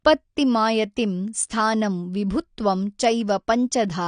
ಉತ್ಪತ್ತಿಮಾಯತಿಂ ಸ್ಥಾನಂ ವಿಭುತ್ವಂ ಚೈವ ಪಂಚಧಾ।